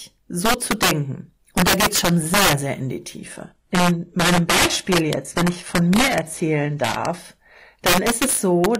so zu denken? Und da geht es schon sehr, sehr in die Tiefe. In meinem Beispiel jetzt, wenn ich von mir erzählen darf, dann ist es so,